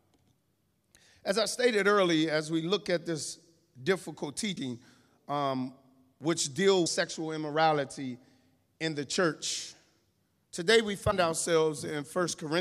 As I stated early, as we look at this difficult teaching, um, which deal sexual immorality in the church, Today we find ourselves in 1